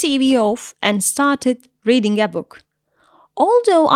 TV off and started reading a book. Although I